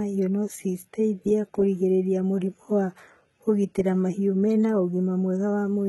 mahiũ no citeithie kũgirĩrĩria mĩrimũ na gũtigĩrĩra mahiũ mena ũgima mwega wa